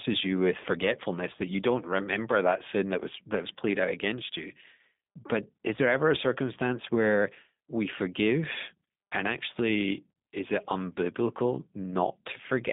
you with forgetfulness that you don't remember that sin that was, that was played out against you. But is there ever a circumstance where we forgive and actually is it unbiblical not to forget?